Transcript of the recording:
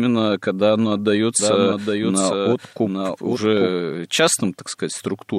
именно когда оно отдается на откуп уже частным, так сказать, структурам.